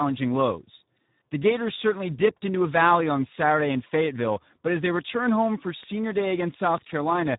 challenging lows. The Gators certainly dipped into a valley on Saturday in Fayetteville, but as they return home for senior day against South Carolina,